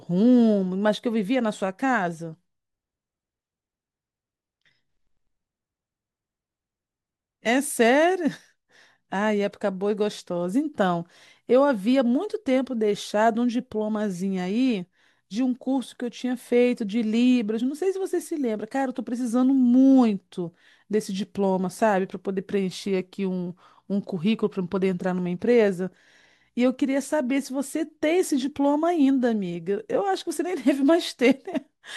rumo, mas que eu vivia na sua casa? É sério? Ai, época boa e gostosa. Então, eu havia muito tempo deixado um diplomazinho aí de um curso que eu tinha feito de Libras. Não sei se você se lembra. Cara, eu tô precisando muito desse diploma, sabe? Para poder preencher aqui um, um currículo para poder entrar numa empresa. E eu queria saber se você tem esse diploma ainda, amiga. Eu acho que você nem deve mais ter, né?